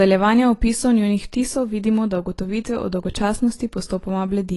nadaljevanja opisov njunih vtisov vidimo, da ugotovitve o dolgočasnosti postopoma bledijo.